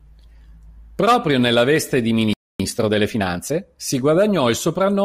Proprio nella veste di Ministro delle Finanze si guadagnò il soprannome